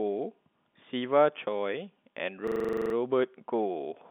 Koh Siva Choy and Robert Goh